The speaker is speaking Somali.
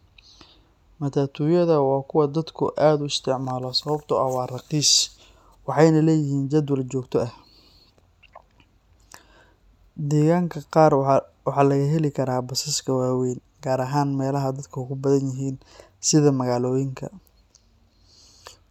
Matatu-yadu waa kuwo dadku aad u isticmaalo sababtoo ah waa raqiis, waxayna leeyihiin jadwal joogto ah. Deegaanka qaar waxaa laga heli karaa basaska waaweyn, gaar ahaan meelaha dadku ku badan yihiin sida magaalooyinka.